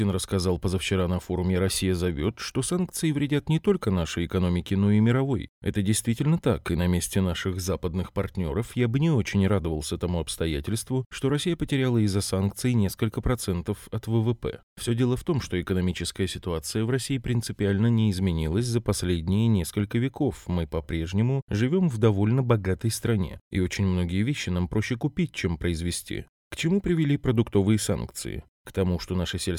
рассказал позавчера на форуме «Россия зовет», что санкции вредят не только нашей экономике, но и мировой. Это действительно так, и на месте наших западных партнеров я бы не очень радовался тому обстоятельству, что Россия потеряла из-за санкций несколько процентов от ВВП. Все дело в том, что экономическая ситуация в России принципиально не изменилась за последние несколько веков. Мы по-прежнему живем в довольно богатой стране, и очень многие вещи нам проще купить, чем произвести. К чему привели продуктовые санкции? К тому, что наше сельское